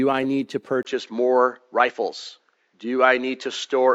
I need to purchase more rifles? Do I need to store